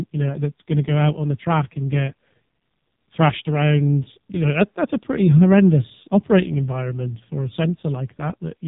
you know, that's going to go out on the track and get thrashed around. You know, that, that's a pretty horrendous operating environment for a sensor like that. That you